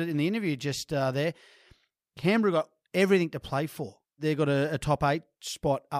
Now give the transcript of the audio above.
it in the interview just uh, there. Canberra got everything to play for. They've got a, a top eight spot